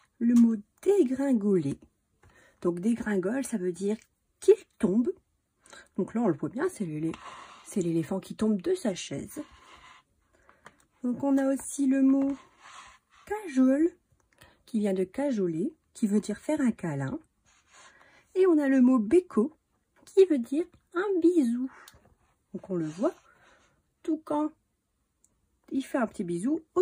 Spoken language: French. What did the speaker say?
le mot dégringoler. Donc, dégringole, ça veut dire qu'il tombe. Donc là, on le voit bien, c'est l'éléphant qui tombe de sa chaise. Donc, on a aussi le mot cajole, qui vient de cajoler, qui veut dire faire un câlin. Et on a le mot béco, qui veut dire un bisou. Donc on le voit, tout quand il fait un petit bisou au